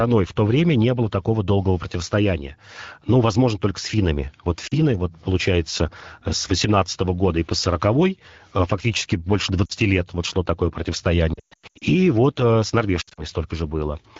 стороной в то время не было такого долгого противостояния. Ну, возможно, только с финами. Вот финны, вот получается, э, с 18 года и по 40 Э, фактически больше 20 лет вот шло такое противостояние. И вот э, с норвежцами столько же было.